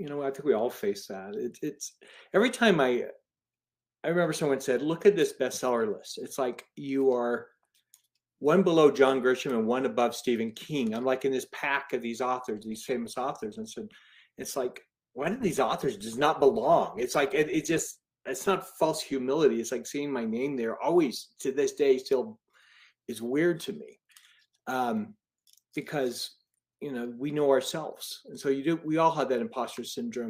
you know, I think we all face that. It, it's every time I, I remember someone said, "Look at this bestseller list." It's like you are one below John Grisham and one above Stephen King. I'm like in this pack of these authors, these famous authors. And so it's like, one of these authors does not belong. It's like, it, it just, it's not false humility. It's like seeing my name there always to this day still is weird to me. Um, because you know we know ourselves and so you do we all have that imposter syndrome